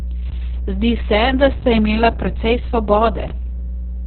Zdi se, da sta imela precej svobode ...